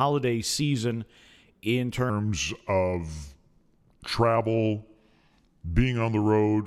holiday season in terms of travel, being on the road